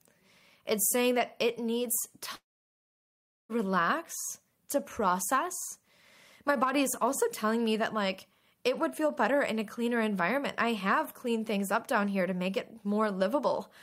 It's saying that it needs relax, to process, my body is also telling me that, like, it would feel better in a cleaner environment. I have cleaned things up down here to make it more livable